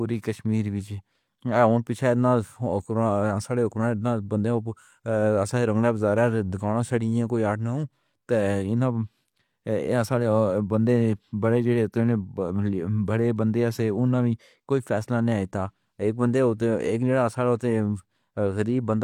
پوری کشمیر وچ ہے پچھاد نا اکراں ساڑھے اکناں نا بندہ انہاں رنگلا بازار ہے دکانوں سڑی کی آٹھ نہ تے انہیں یہاں ساڑھا بندے بڑے بڑے بندے سے کوئی فیصلہ نہیں تاکہ ایک بندہ ہوتا ہے، ایک گرا سا غریب